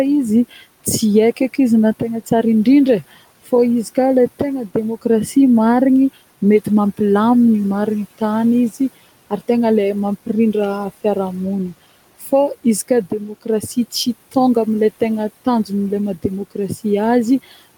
izy, tsy haiky eky izy raha tsara indrindra e, fô izy ka le tegna demokrasy marigny mety mampilamigny marigny ny tagny izy ary tegna le mampirindra ny fiarahamonigny ,fô izy ka demokrasy tsy tonga amile tegna tanjogny le maha demokrasy azy